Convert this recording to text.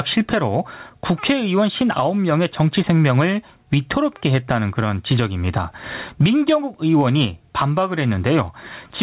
실패로 국회의원 59명의 정치 생명을 위태롭게 했다는 그런 지적입니다. 민경욱 의원이 반박을 했는데요.